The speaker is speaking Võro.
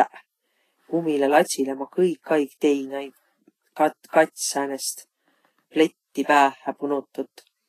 Umilõ latsilõ ma kõikaig tei naid. Ka- kats säänest pletti päähäpunutut.